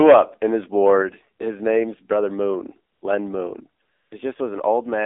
up in his ward. His name's Brother Moon, Len Moon. This just was an old